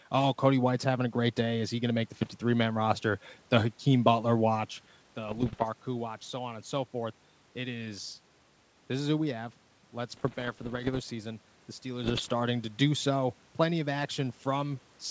oh, Cody White's having a great day. Is he going to make the 53 man roster? The Hakeem Butler watch, the Luq Barcoo watch, so on and so forth. It is, this is who we have. Let's prepare for the regular season. The Steelers are starting to do so. Plenty of action from